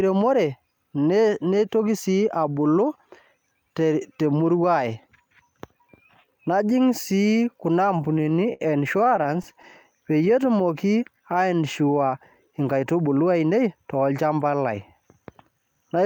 enkiremore ne neitoki sii abulu te temurua ae najing sii kuna ampunini eh insurance peyie etumoki ae insure inkaitubulu ainei tolchambai lai